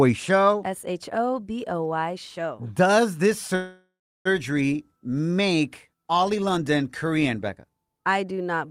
Show. S H O B O Y Show. Does this surgery make Ollie London Korean, Becca? I do not